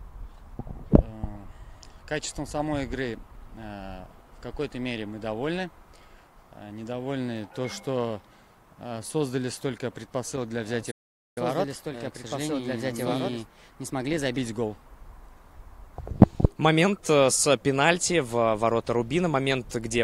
Качеством самой игры э, в какой-то мере мы довольны. Э, недовольны то, что э, создали столько предпосылок для взятия создали ворот, столько предпосылок для взятия не, ворот, не смогли забить гол момент э, с пенальти в ворота Рубина, момент, где